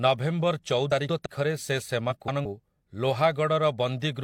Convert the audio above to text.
November ଚଉଦ ତାରିଖରେ ସେ ସେମାନଙ୍କୁ ଲୋହାଗଡ଼ର ବନ୍ଦୀଗୃହକୁ